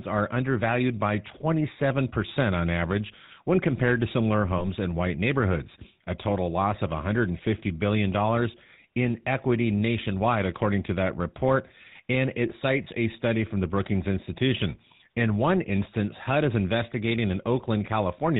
are undervalued by 27% on average when compared to similar homes in white neighborhoods, a total loss of $150 billion inequity nationwide, according to that report. And it cites a study from the Brookings Institution. In one instance, HUD is investigating an Oakland, California